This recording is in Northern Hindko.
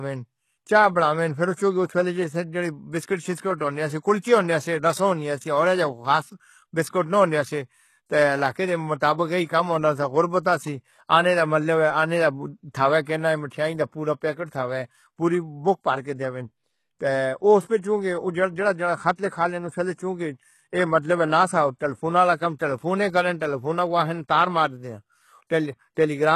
چائے بناؤے پھر اُسی کے اُس ویلے جیسے جڑی بسکٹ شسکوت ہونڈے ہاں۔ سے کلچی ہونی تھی، رس ہونی تھی، اور کوئی خاص بسکٹ نہیں ہونڈے تھے۔ تاکہ مُطابق کم ہونا تھا۔ غریبی تھی۔ آنے کا مطلب ہے آنے کا دھاوا کہنا مٹھائی کا پورا پیکٹ تھا وہ پوری بُک بھر کے دےوے۔ تو اُس میں کیونکہ زیادہ خط لکھا لینے کے بعد، کیونکہ یہ مطلب نا ٹیلیفون والا کام ٹیلیفون ہے۔ کتنے ٹیلیفون کو تار مار دے تے ہیں۔ ٹیلیگرام